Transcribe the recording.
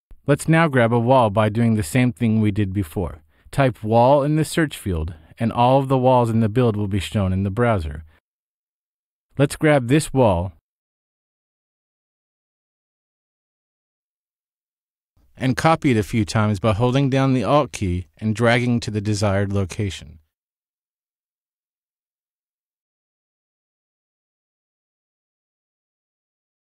Let's now grab a wall by doing the same thing we did before. Type wall in the search field, and all of the walls in the build will be shown in the browser. Let's grab this wall and copy it a few times by holding down the Alt key and dragging to the desired location.